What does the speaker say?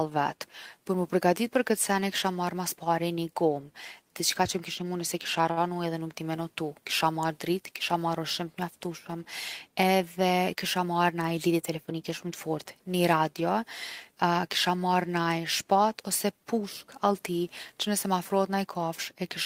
vet. Për mu përgadit për kët sen e kisha marr mas pari ni gomë, diçka që m’kish nimu nëse kisha ra n’ujë edhe nuk di me notu. Kisha marrë dritë, kisha marrë ushqim t’mjaftushëm, edhe kisha marr naj lidhje telefonike shumë t’forte. Ni radio. kisha marrë naj shpatë ose pushkë, allti, që nëse m’afrohet naj kafshë e